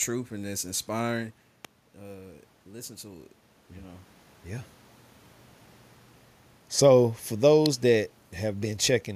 truth and that's inspiring, uh, listen to it. You yeah. know. Yeah. So for those that have been checking